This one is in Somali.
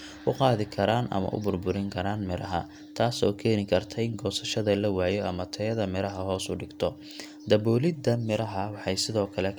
u qaadi karaan ama burburin karaan miraha, taasoo keeni karta in goosashada la waayo ama tayada miraha hoos u dhigto. Daboolidda miraha waxay sidoo kale